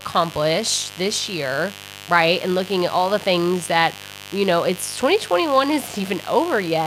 accomplished this year, right? And looking at all the things that you know, it's 2021 isn't even over yet.